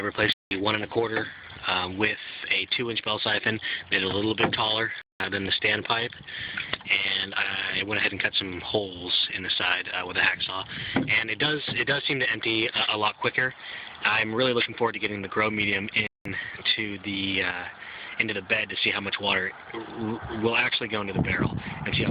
replaced the one and a quarter uh, with a two-inch bell siphon, made it a little bit taller uh, than the standpipe, and uh, I went ahead and cut some holes in the side uh, with a hacksaw, and it does it does seem to empty a, a lot quicker. I'm really looking forward to getting the grow medium into the uh, into the bed to see how much water will actually go into the barrel and see how